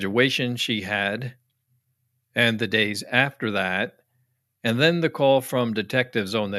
graduation she had and the days after that, and then the call from detectives on